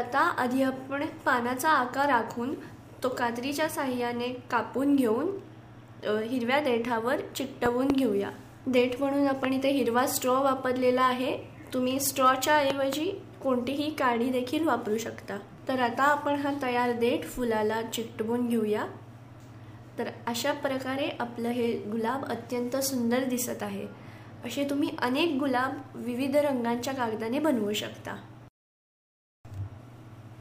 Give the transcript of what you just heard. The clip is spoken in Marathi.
आता आधी आपण पानाचा आकार राखून तो कात्रीच्या साह्याने कापून घेऊन हिरव्या देठावर चिकटवून घेऊया देठ म्हणून आपण इथे हिरवा स्ट्रॉ वापरलेला आहे तुम्ही स्ट्रॉच्या ऐवजी कोणतीही काडी देखील वापरू शकता तर आता आपण हा तयार देठ फुलाला चिकटवून घेऊया तर अशा प्रकारे आपलं हे गुलाब अत्यंत सुंदर दिसत आहे असे तुम्ही अनेक गुलाब विविध रंगांच्या कागदाने बनवू शकता